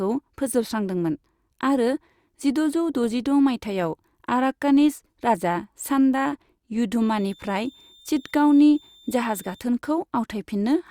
फोजोबस्रांदोंमोन, आरो जिद'जौ द'जिद' मायथाइयाव आराकानीज राजा, सान्डा थुधम्मानिफ्राय चिटगांवनि जाहाज गाथोनखौ आवथायफिन्नो